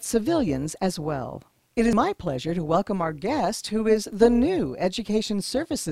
civilians as well. It is my pleasure to welcome our guest, who is the new Education Services